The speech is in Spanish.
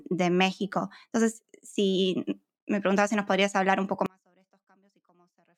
de México. Entonces, si me preguntaba si nos podrías hablar un poco más sobre estos cambios y cómo se